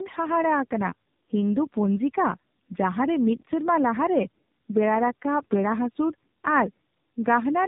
ᱦᱟᱦᱟᱲᱟ ᱟᱠᱟᱱᱟ, ᱦᱤᱱᱫᱩ ᱯᱚᱧᱡᱤᱠᱟ ᱡᱟᱦᱟᱸᱨᱮ ᱢᱤᱫ ᱥᱮᱨᱢᱟ ᱞᱟᱦᱟᱨᱮ ᱵᱮᱲᱟ ᱨᱟᱠᱟᱯ, ᱵᱮᱲᱟ ᱦᱟᱹᱥᱩᱨ ᱟᱨ ᱜᱟᱦᱱᱟ